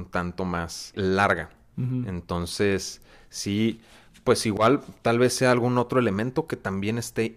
tanto más larga. Entonces, sí, pues igual tal vez sea algún otro elemento que también esté